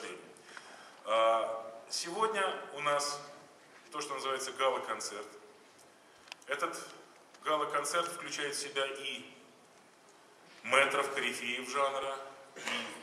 рождение. А, сегодня у нас то, что называется гала-концерт. Этот гала-концерт включает в себя и метров, корифеев жанра, и